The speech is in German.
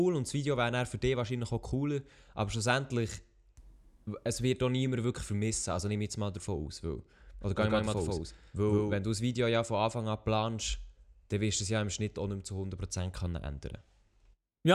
cool und das Video wäre für dich wahrscheinlich auch cooler, aber schlussendlich es wird auch niemand wirklich vermissen. Also nehme ich jetzt mal davon aus. Weil, oder gehe ich mal davon aus. Weil, wenn du das Video ja von Anfang an planst, dann wirst du es ja im Schnitt auch nicht mehr zu 100% können ändern Ja,